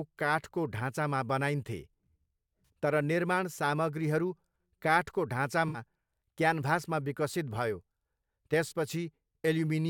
काठको ढाँचामा बनाइन्थे, तर निर्माण सामग्रीहरू काठको ढाँचामा क्यानभासमा विकसित भयो, त्यसपछि एल्युमिनियममा।